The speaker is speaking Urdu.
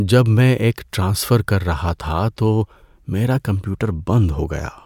جب میں ایک ٹرانسفر کر رہا تھا تو میرا کمپیوٹر بند ہو گیا۔